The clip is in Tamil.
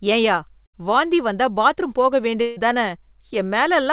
ஏன்யா வாந்தி வந்தா பாத்ரூம் போக வேண்டியது தான? என் மேல